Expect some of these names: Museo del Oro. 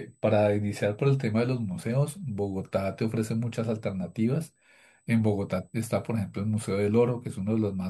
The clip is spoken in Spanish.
para iniciar por el tema de los museos, Bogotá te ofrece muchas alternativas. En Bogotá está, por ejemplo, el Museo del Oro, que es uno de los más